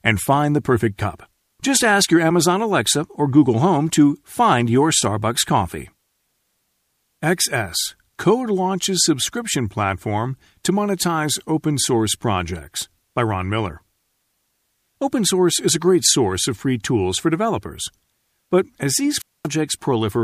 and find the perfect cup. Just ask your Amazon Alexa or Google Home to find your Starbucks coffee. XS Code launches subscription platform to monetize open source projects by Ron Miller. Open source is a great source of free tools for developers. But as these projects proliferate,